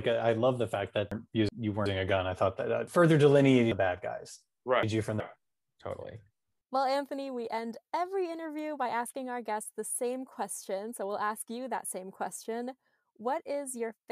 uh, I love the fact that you weren't using a gun. I thought that uh, further delineated you from the bad guys. Right. Totally. Well, Anthony, we end every interview by asking our guests the same question. So we'll ask you that same question. What is your